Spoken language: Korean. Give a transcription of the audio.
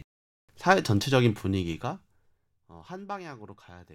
사회 전체적인 분위기가 어, 한 방향으로 가야